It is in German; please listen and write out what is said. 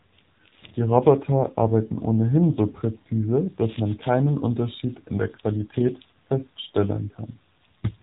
Die Roboter arbeiten ohnehin so präzise, dass man keinen Unterschied in der Qualität feststellen kann.